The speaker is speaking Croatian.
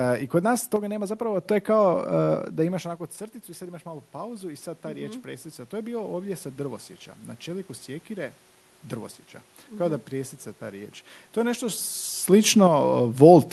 i kod nas toga nema zapravo to je kao da imaš onako crticu i sad imaš malu pauzu i sad ta riječ mhm. presjeca to je bio ovdje sa drvosjeća na čeliku sjekire drvosjeća. Kao da mhm. prijesica ta riječ. To je nešto slično e, volti,